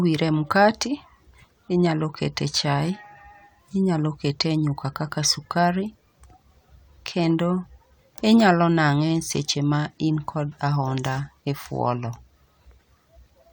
wiro e mkati, inyalo keto e chai, inyalo kete e nyuka kaka sukari kendo inyalo nang'e eseche ma in kod ahonda kifuolo.